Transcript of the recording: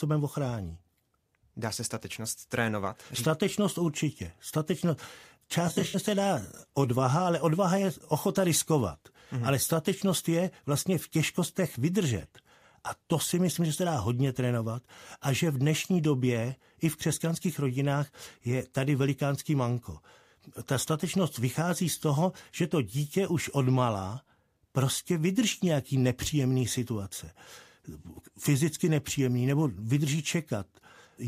ochrání. Dá se statečnost trénovat? Statečnost určitě. Statečnost částečně se dá odvaha, ale odvaha je ochota riskovat. Mm-hmm. Ale statečnost je vlastně v těžkostech vydržet. A to si myslím, že se dá hodně trénovat a že v dnešní době i v křesťanských rodinách je tady velikánský manko. Ta statečnost vychází z toho, že to dítě už odmala prostě vydrží nějaký nepříjemný situace. Fyzicky nepříjemný, nebo vydrží čekat